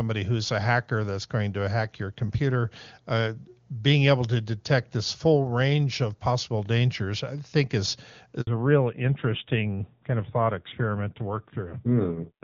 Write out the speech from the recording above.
somebody who's a hacker that's going to hack your computer uh, being able to detect this full range of possible dangers, I think is is a real interesting kind of thought experiment to work through. Hmm.